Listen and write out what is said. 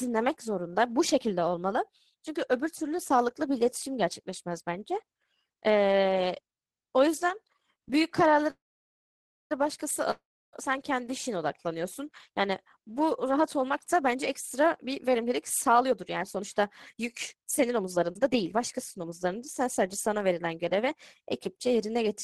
dinlemek zorunda. Bu şekilde olmalı. Çünkü öbür türlü sağlıklı bir iletişim gerçekleşmez bence. E, o yüzden büyük kararları başkası Sen kendi işine odaklanıyorsun. Yani bu rahat olmak da bence ekstra bir verimlilik sağlıyordur. Yani sonuçta yük senin omuzlarında değil, başkasının omuzlarında. Sen sadece sana verilen görevi ekipçe yerine